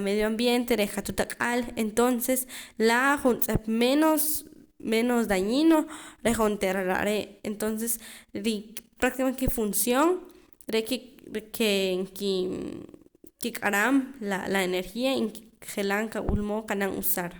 medio ambiente reh qatuut ak'al entonces laa' juntz'ep menos menos dañino reh jontera lare' entonces ri prácticamente kifunción re' ke re' nkii nkik'aram la la energía y je'laa qa wulmood qa'nam usar